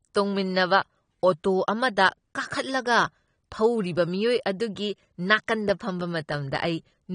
ꯇꯣꯡꯃꯤꯟꯅꯕ auto ꯑꯃꯗ ꯀꯥꯈꯠꯂꯒ ꯊꯧꯔꯤꯕ ꯃꯤꯑꯣꯏ ꯑꯗꯨꯒꯤ ꯅꯥꯀꯟꯗ ꯐꯝꯕ ꯃꯇꯝꯗ ꯑꯩ